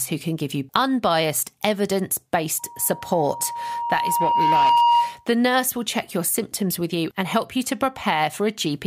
who can give you unbiased, evidence-based support. That is what we like. The nurse will check your symptoms with you and help you to prepare for a GP